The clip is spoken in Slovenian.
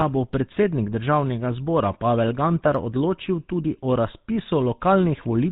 bo predsednik državnega zbora Pavel Gantar odločil tudi o razpisu lokalnih volitev